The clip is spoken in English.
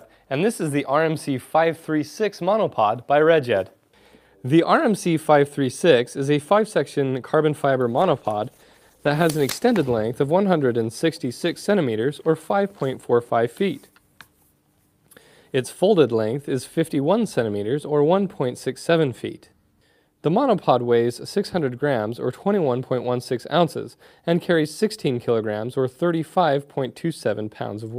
and this is the RMC 536 monopod by Redged. The RMC 536 is a five-section carbon fiber monopod that has an extended length of 166 centimeters or 5.45 feet. Its folded length is 51 centimeters or 1.67 feet. The monopod weighs 600 grams or 21.16 ounces and carries 16 kilograms or 35.27 pounds of